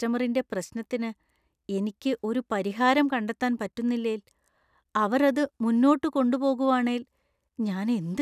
കസ്റ്റമറിന്‍റെ പ്രശ്നത്തിന് എനിക്ക് ഒരു പരിഹാരം കണ്ടെത്താൻ പറ്റുന്നില്ലേൽ, അവർ അത് മുന്നോട്ട് കൊണ്ടുപോകുവാണേൽ ഞാൻ